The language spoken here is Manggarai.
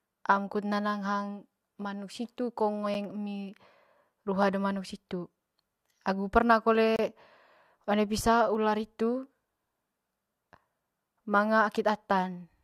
Am kut nanang hang manuk situ ko ngoeng emi ruha de manuk situ agu perna kole one pisa ular hitu manga akit atan